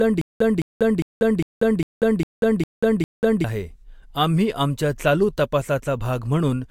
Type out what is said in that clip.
आहे, आम्ही आमच्या चालू तपासाचा भाग म्हणून